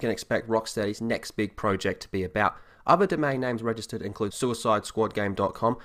can expect Rocksteady's next big project to be about. Other domain names registered include suicideSquadGame.com